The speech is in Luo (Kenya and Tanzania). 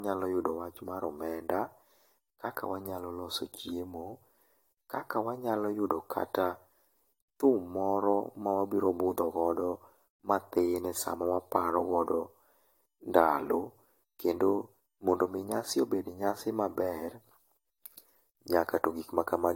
wanyalo yudo wach mar omenda, kaka wanyalo loso chiemo, kaka wanyalo yudo kata thum moro ma wabiro budho godo mathin esaa mawaparo godo ndalo kendo mondo mi nyasi obed nyasi maber, nyaka to gik ma kamagi